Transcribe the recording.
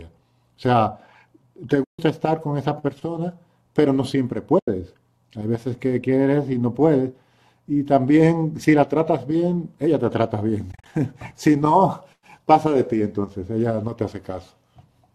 O sea, te gusta estar con esa persona, pero no siempre puedes. Hay veces que quieres y no puedes. Y también, si la tratas bien, ella te trata bien. Si no, pasa de ti entonces, ella no te hace caso.